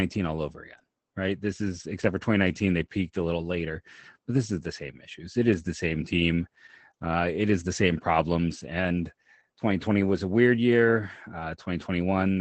all over again right? This is except for 2019, they peaked a little later, but this is the same issues. It is the same team. Uh, it is the same problems. And 2020 was a weird year. Uh, 2021,